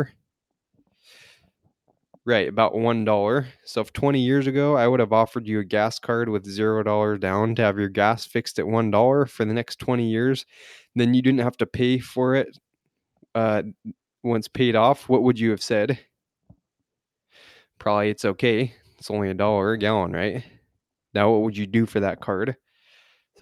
Right, about $1. So if 20 years ago, I would have offered you a gas card with $0 down to have your gas fixed at $1 for the next 20 years, then you didn't have to pay for it uh, once paid off, what would you have said? Probably it's okay. It's only a dollar a gallon, right? Now, what would you do for that card?